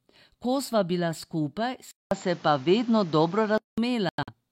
Ko sva bila skupaj, sva se pa vedno dobro razumela.